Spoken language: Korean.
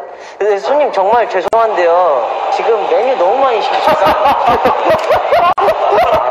근데 손님 정말 죄송한데요. 지금 메뉴 너무 많이 시키셨어요.